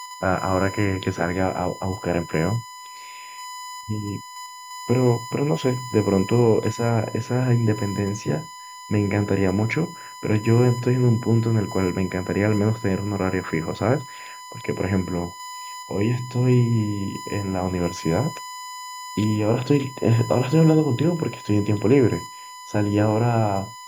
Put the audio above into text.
a- ahora que, que salga a, a buscar empleo. Y, pero, pero no sé, de pronto esa, esa independencia me encantaría mucho, pero yo estoy en un punto en el cual me encantaría al menos tener un horario fijo, ¿sabes? Porque, por ejemplo, hoy estoy en la universidad y ahora estoy, eh, ahora estoy hablando contigo porque estoy en tiempo libre. Salí ahora